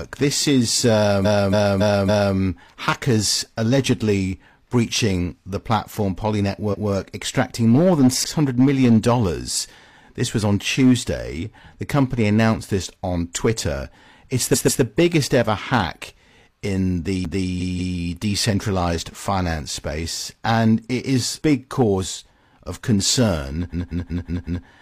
This is um, hackers allegedly breaching the platform Poly network, extracting more than $600 million this was on Tuesday. The company announced this on Twitter. It's the biggest ever hack in the decentralized finance space, and it is big cause of concern.